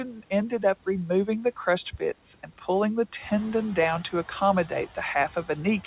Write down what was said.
ended up removing the crushed bits and pulling the tendon down to accommodate the half of a kneecap